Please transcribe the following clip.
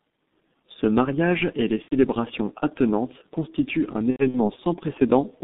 Ce mariage et les célébrations attenantes constituent un événement sans précédent